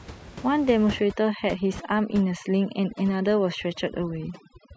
one demonstrator had his arm in A sling and another was stretchered away